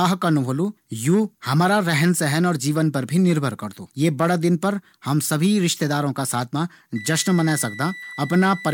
कनु होंदु यू हमारा रहन सहन और जीवन पर भी निर्भर करदु। यी बड़ा दिन पर हम अफणा रिश्तेदारों का साथ मा जश्न मनै सकदां।